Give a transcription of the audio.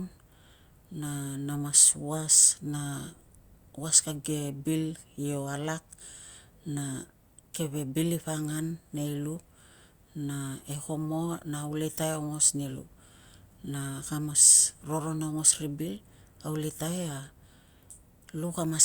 na na mas uas na uas kag ke bil io alak na keve bil ipa angan nei lu na e komo na aulitai aongos ni lu na ka mas roron aungos ri bil aulitai, a lu kamas